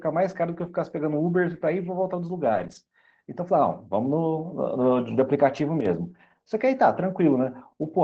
ficar mais caro do que eu ficasse pegando um Uber para ir e voltar dos lugares. Então, eu falei, "Ah, não, vamos no, no- no- de aplicativo mesmo. Só que aí tá, tranquilo, né? O